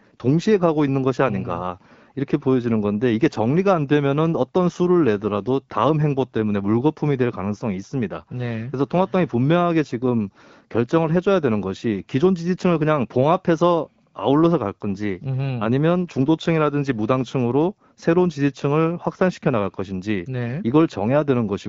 동시에 가고 있는 것이 아닌가. 음. 이렇게 보여지는 건데 이게 정리가 안 되면은 어떤 수를 내더라도 다음 행보 때문에 물거품이 될 가능성이 있습니다. 네. 그래서 통합당이 분명하게 지금 결정을 해줘야 되는 것이 기존 지지층을 그냥 봉합해서 아울러서 갈 건지 아니면 중도층이라든지 무당층으로 새로운 지지층을 확산시켜 나갈 것인지 네. 이걸 정해야 되는 것이고